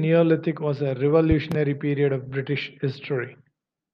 Neolithic was a revolutionary period of British history.